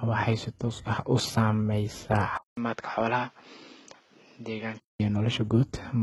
waxay si toos ah u saameysaa caafimaadka xoolaha, deegaanka iyo noloshooda guud.